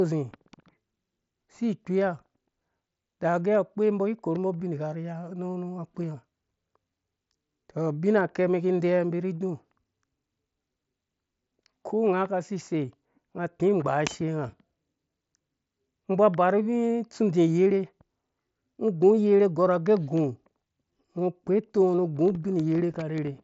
azi si ikpea da gɛ akpɛ ai ukurumbɔ ubingha ri iya nu nu akpenga tɔ abinakɛ umɛn iki undeyiwa umbi ni idu ko ungaa aka asisei ununga ati ungbaa shenga ungo uba uba ru utsindi yerhe ungo ugu uyerhe agɔr age ugu ungo ukpe utong nu ugu ubin uyerhe aka arherhe